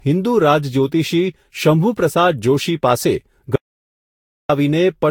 હિંદુ રાજ જ્યોતિષી શંભુપ્રસાદ જોશી પાસે, કરાવીને